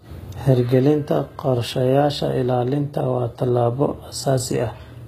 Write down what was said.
Hirgelinta qorshayaasha ilaalinta waa tallaabo aasaasi ah.